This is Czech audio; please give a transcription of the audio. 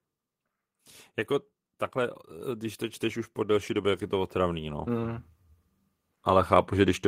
Jako takhle, eh, když to čteš už po delší době, jak je to otravný, no. Hmm. Ale chápu, že když to